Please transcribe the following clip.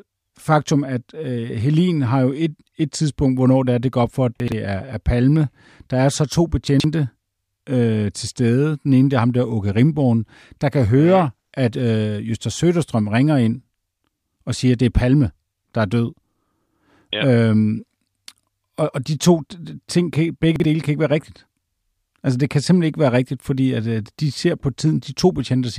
faktum, at øh, Helin har jo et, et tidspunkt, hvornår det er, det går op for, at det er, er Palme. Der er så to betjente øh, til stede. Den ene, det er ham der, Åke Rimborn, der kan høre, at øh, Jøster Søderstrøm ringer ind og siger, at det er Palme, der er død. Ja. Øhm, og, og de to ting, kan, begge dele kan ikke være rigtigt. Altså det kan simpelthen ikke være rigtigt, fordi at, at øh, de ser på tiden, de to betjente siger,